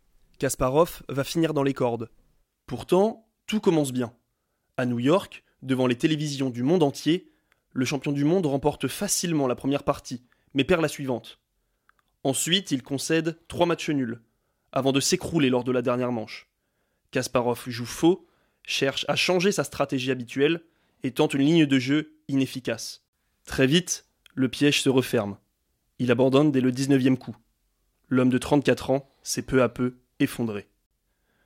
Kasparov va finir dans les cordes. Pourtant, tout commence bien. À New York, devant les télévisions du monde entier, le champion du monde remporte facilement la première partie, mais perd la suivante. Ensuite, il concède trois matchs nuls, avant de s'écrouler lors de la dernière manche. Kasparov joue faux, cherche à changer sa stratégie habituelle et tente une ligne de jeu inefficace. Très vite, le piège se referme. Il abandonne dès le 19e coup. L'homme de 34 ans s'est peu à peu effondré.